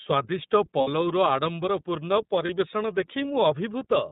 ସ୍ୱାଦିଷ୍ଟ ପଲଉର ଆଡମ୍ବରପୂର୍ଣ୍ଣ ପରିବେଷଣ ଦେଖି ମୁଁ ଅଭିଭୂତ।